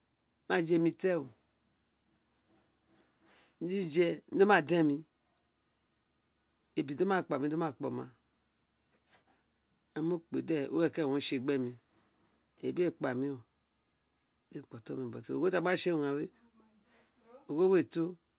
ma jemí tí ee oo ri je dó ma den mí ebi do ma kpa mì do ma kpa oma waw ẹ mo kpé de were ó tsé gbe mí ebi ee kpa mi ó o ghó tr a gba tsi igháán ogho eê to